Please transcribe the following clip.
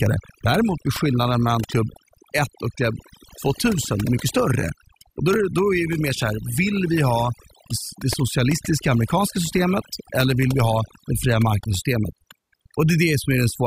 Däremot blir skillnaden mellan klubb 1 och klubb 2000 mycket större. Och då är, då är vi mer så här, vill vi ha det socialistiska amerikanska systemet eller vill vi ha det fria marknadssystemet? Och det är det som är den svåra